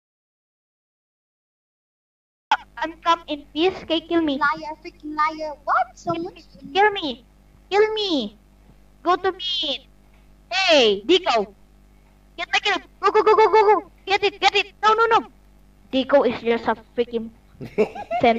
drop come. I'm come in peace. Can you kill me? Liar, freaking liar! What? So much. Kill me. Kill me. Go to me. Hey, Dico. Get my kill. Go go go go go go. Get it. Get it. No no no. Dico is just a freaking